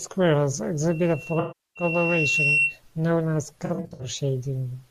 squirrels exhibit a form coloration known as counter shading.